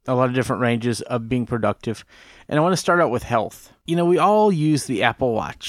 a lot of different ranges of being productive. And I want to start out with health. You know, we all use the Apple Watch,